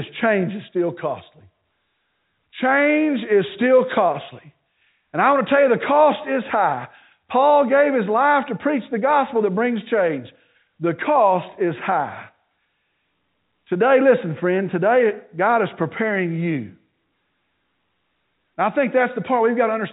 change is still costly. Change is still costly. And I want to tell you the cost is high. Paul gave his life to preach the gospel that brings change. The cost is high. Today, listen, friend, today God is preparing you. And I think that's the part we've got to